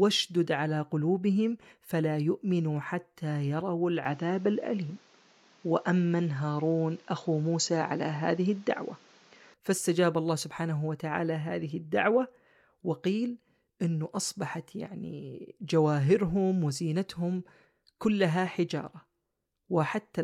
واشدد على قلوبهم فلا يؤمنوا حتى يروا العذاب الاليم وامن هارون اخو موسى على هذه الدعوه فاستجاب الله سبحانه وتعالى هذه الدعوة وقيل أنه أصبحت يعني جواهرهم وزينتهم كلها حجارة وحتى